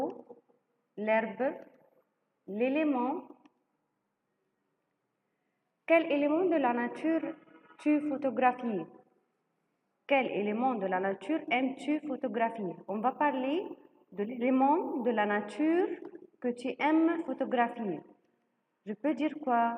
l'herbe, l'élément. Quel élément de la nature tu photographies Quel élément de la nature aimes-tu photographier On va parler de l'élément de la nature que tu aimes photographier. Je peux dire quoi